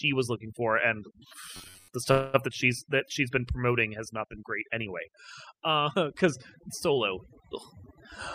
was looking for and the stuff that she's that she's been promoting has not been great anyway. Uh cuz Solo